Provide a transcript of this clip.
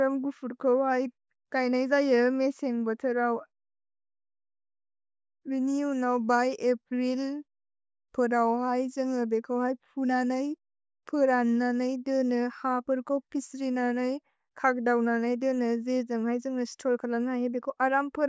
अम्ब्रम् गुफुर्को है कैनै जये मेसेन्ग् बोते रौ। विनि युनौ बै एप्रिल् प रौ है। एन्ग बेको है पुन नै, पुरन नै देन, हपर् को पिस्रिन नै, कक्दौन नै देन, जे जेन्ग है जेन्ग स्तोल् कलन है। भेको अरम्